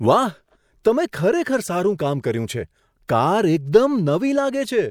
વાહ! તમે ખરેખર સારું કામ કર્યું છે. કાર એકદમ નવી લાગે છે!